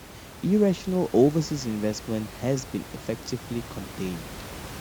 irrational overseas investment has been effectively contained